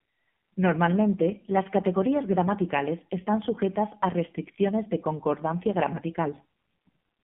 Normalmente las categorías gramaticales están sujetas a restricciones de concordancia gramatical.